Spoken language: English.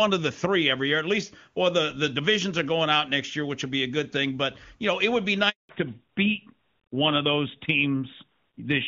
one of the three every year. At least, well, the the divisions are going out next year, which will be a good thing. But you know, it would be nice to beat one of those teams this